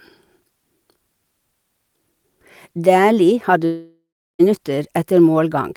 Dæhlie hadde minutter etter målgang.